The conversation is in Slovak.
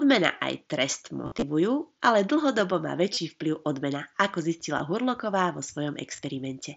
Odmena aj trest motivujú, ale dlhodobo má väčší vplyv odmena, ako zistila Hurloková vo svojom experimente.